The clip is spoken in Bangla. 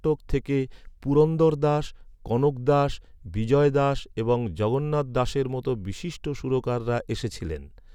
থেকে পুরন্দরদাস, কনকদাস, বিজয়দাস এবং জগন্নাথদাসের মতো বিশিষ্ট সুরকাররা এসেছিলেন।